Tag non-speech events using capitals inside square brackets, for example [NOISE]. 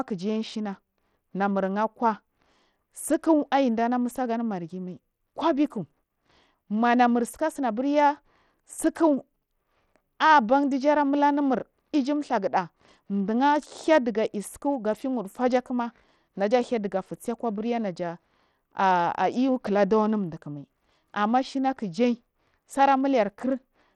kijaing shiya namur hyakwa siku aida nutsagani margi mai kobikuk manamur tsabini aburya tsiku abai di ifuna mimur mai iju dha guda chingha haidu gai sukuga, fe wuɗufya kikma naja haichi ga fur tsika aburinaja a’a [HESITATION] aiyi wu aila do numu duku mai amma shiya kijaay sara mulekin